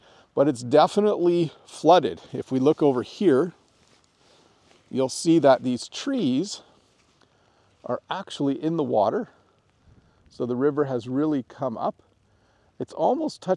but it's definitely flooded. If we look over here, you'll see that these trees are actually in the water. So the river has really come up it's almost